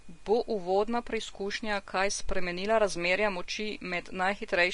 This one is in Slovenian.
Bo uvodna preizkušnja kaj spremenila razmerja moči med najhitrejšimi